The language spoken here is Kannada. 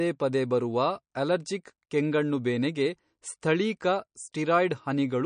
ಪದೇಪದೇ ಬರುವ ಅಲರ್ಜಿಕ್ ಕೆಂಗಣ್ಣುಬೇನೆಗೆ ಸ್ಥಳೀಕ ಸ್ಟೀರಾಯ್ಡ್ ಹನಿಗಳು